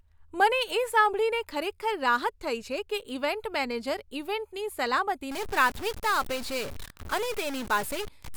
મને એ સાંભળીને ખરેખર રાહત થઈ છે કે ઇવેન્ટ મેનેજર ઇવેન્ટની સલામતીને પ્રાથમિકતા આપે છે અને તેની પાસે